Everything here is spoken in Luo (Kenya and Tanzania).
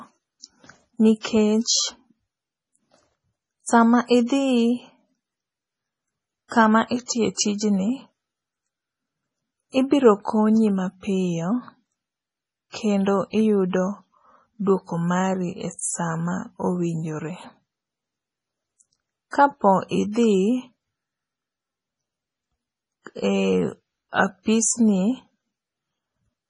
nikech sama idhi kama itiye tijni, ibiro konyi mapiyo kendo iyudo dwoko mari e sama owinjore, kapo idhi e apisni